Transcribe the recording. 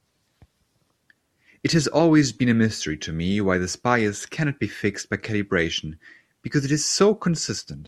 It has always been a mystery to me why this bias cannot be fixed by calibration, because it is so consistent.